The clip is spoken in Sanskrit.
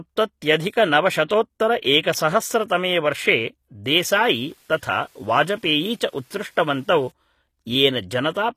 नवसप्तत्यधिकनवशतोत्तरएकसहस्रतमे वर्षे देसायी तथा वाजपेयी च उत्सृष्टवन्तौ येन जनता